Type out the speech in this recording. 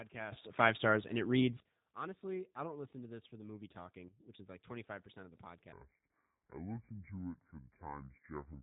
podcast, five stars, and it reads. Honestly, I don't listen to this for the movie talking, which is like 25% of the podcast. I listen to it for the times Jeff and